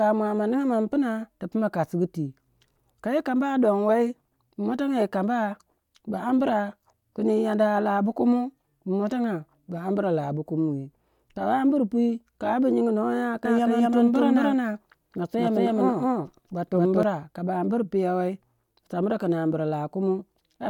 kamua ma ningan min puma tu puma kasugu twi. Ka yi kamba don wei bu muatanga yi kamba bu ambra kin yi anda a lah bu kumi bu muatanga bu ambra lah bu kumi wi ka bu ambur pwi ka bu nyingi nuwaya kin yama in tumbura na ma se min or ba tumbura ka bu ambur puyau wei ba sambra kin bu ambra lah kumi ba